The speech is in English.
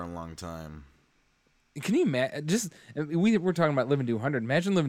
a long time. Can you imagine? Just we were talking about living to 100. Imagine living